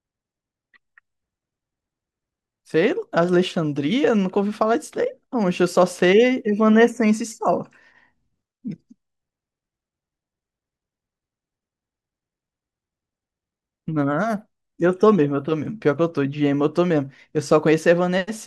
Sei, lá, Alexandria? Nunca ouvi falar disso daí, não. oxe, Eu só sei Evanescence só. Não, eu tô mesmo, eu tô mesmo. Pior que eu tô de emo, eu tô mesmo. Eu só conheço Evanescence,